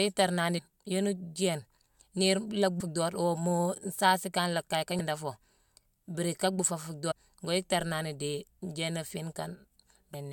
yicktarnani Yooni jééne, niir laa fuu dhoode oo moo nsaasi kan laa kaye ka gnéédé foo; mbiri ka bhuu foo fuu dhoode Ngo yicktarnani dii jééna fiine kane